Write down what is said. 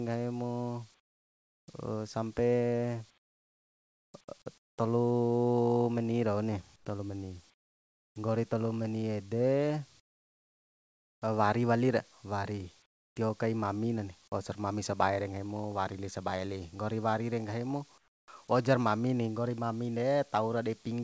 nggahi mu sampe tolu meni rau ni tolu meni nggori tolu meni ede wari wali ra wari tio kai mami na ni waursa mami sabae re nggahi mu wari li sabae li nggori wari re nggahimu waujar mami ni nggori mamin de taura dei